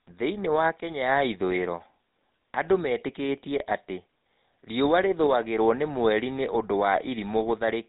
Thĩinĩ wa Kenya ya ithũĩro, andũ metĩkĩtie atĩ, riũa rĩthũagĩrwo nĩ mweri nĩ ũndũ wa irimũ gũtharĩkĩra